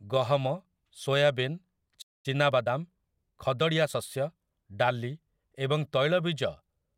ଗହମ, ସୋୟାବିନ୍, ଚିନାବାଦାମ, ଖଦଡ଼ିଆ ଶସ୍ୟ, ଡାଲି ଏବଂ ତୈଳବୀଜ